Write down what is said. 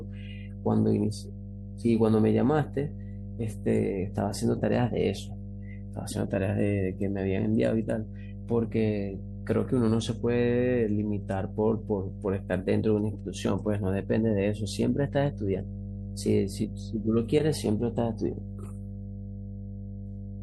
cuando inicié, sí, cuando me llamaste, este, estaba haciendo tareas de eso. Estaba haciendo tareas de, de que me habían enviado y tal, porque creo que uno no se puede limitar por, por, por estar dentro de una institución, pues no depende de eso, siempre estás estudiando. Si, si, si tú lo quieres, siempre estás estudiando.